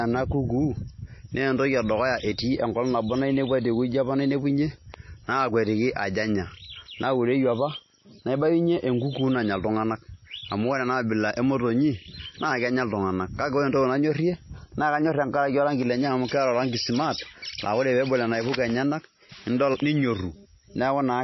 ena kukuu naa entoki e dukuya, etii enkolong' nabo nainepuoa te wueji apa nainepunye naakwetiki ajo anya naureyu apa naibayunye enkukuu nanya iltung'anak amu ore ena abila e motonyi naake enya iltung'anak. Kake ore entoki nanyorie, naake anyor tenkaraki a orang'i lenye amu keeta orang'i smart naa kore peebol inaipuko enyenak nidol ninyoru, neeku naa